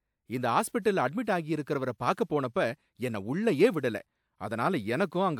இந்த ஆஸ்பிட்டல்ல அட்மிட் ஆகியிருக்கறவர பாக்க போனப்ப என்னை உள்ளேயே விடல அதனால எனக்கும் அங்க